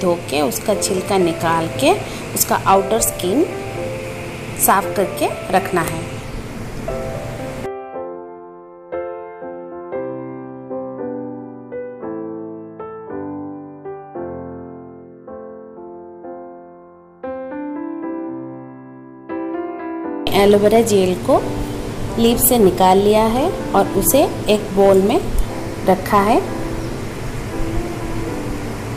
धो के उसका छिलका निकाल के उसका आउटर स्किन साफ करके रखना है एलोवेरा जेल को लीप से निकाल लिया है और उसे एक बोल में रखा है